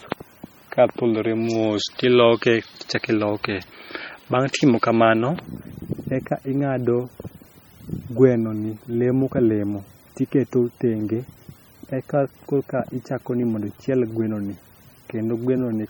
ka tholore mos to iloke tichaki loke ti chaki lose bang' timo kamo eka ing'ado gweno ni lemo ka lemo tiketo thenge eka koka ichako ni mondo ichiel gweno ni ,kendo gweno ni